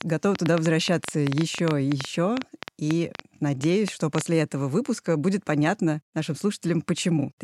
готова туда возвращаться еще и еще. И надеюсь, что после этого выпуска будет понятно нашим слушателям, почему. Ты